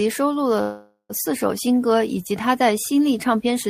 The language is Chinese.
收录了四首新歌以及她在新力唱片时